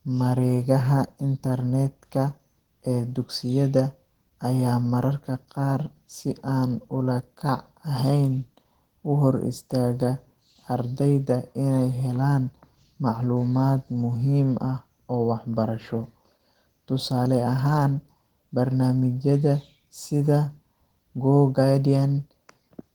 mareegaha internet-ka ee dugsiyada ayaa mararka qaar si aan ula kac ahayn u hor istaaga ardayda inay helaan macluumaad muhiim ah oo waxbarasho. Tusaale ahaan, barnaamijyada sida GoGuardian